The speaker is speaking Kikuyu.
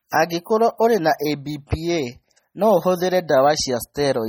Angĩkorũo ũrĩ na ABPA, no ũhũthĩre ndawa cia steroids.